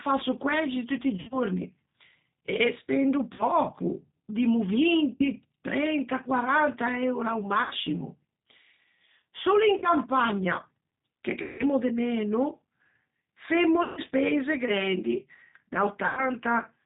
fasso quæxi tutti i giorni, e spendo pöco, dimmo vinti, trenta, quaranta euro a-o mascimo. Solo in campagna, che gh'anemmo de meno, femmo speise grendi, da ottanta,